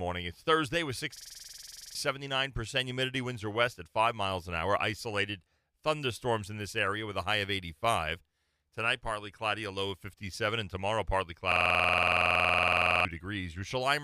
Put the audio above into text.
morning. It's Thursday with 66 79% humidity, winds are west at 5 miles an hour, isolated thunderstorms in this area with a high of 85. Tonight, partly cloudy, a low of 57, and tomorrow, partly cloudy, degrees. Yerushalayim